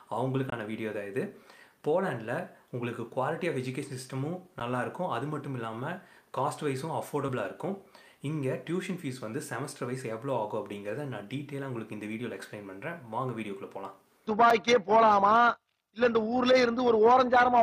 அவங்களுக்கான வீடியோ தான் இது போலாண்டில் உங்களுக்கு குவாலிட்டி ஆஃப் எஜுகேஷன் சிஸ்டமும் நல்லாயிருக்கும் அது மட்டும் இல்லாமல் காஸ்ட் வைஸும் அஃபோர்டபுளாக இருக்கும் இங்கே டியூஷன் ஃபீஸ் வந்து செமஸ்டர் வைஸ் எவ்வளோ ஆகும் அப்படிங்கிறத நான் டீட்டெயிலாக உங்களுக்கு இந்த வீடியோவில் எக்ஸ்பிளைன் பண்ணுறேன் வாங்க வீடியோக்குள்ளே போகலாம் துபாய்க்கே போகலாமா இல்லை இந்த ஊர்லேயே இருந்து ஒரு ஓரஞ்சாரமாக